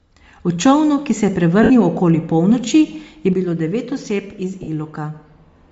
V čolnu, ki se je prevrnil okoli polnoči, je bilo devet oseb iz Iloka.